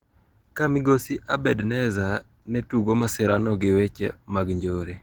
Ka migosi Abedzadeh ne tudo masirano gi weche mag njore.